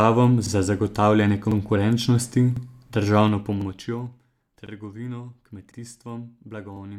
pravom za zagotavljanje konkurenčnosti, državno pomočjo, trgovino, kmetijstvom, blagovnimi